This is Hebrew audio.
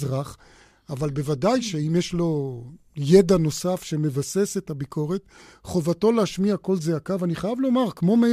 אזרח, אבל בוודאי שאם יש לו ידע נוסף שמבסס את הביקורת, חובתו להשמיע קול זעקה. ואני חייב לומר, כמו מאיר